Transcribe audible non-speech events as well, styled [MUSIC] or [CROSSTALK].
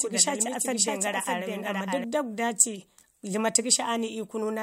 da ɗalmi ci gəsha ci [UNINTELLIGIBLE] den gara arawi nən amman dək dləmatu gəshi aa ni ii kunu naa